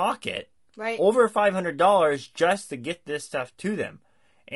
pocket right over $500 just to get this stuff to them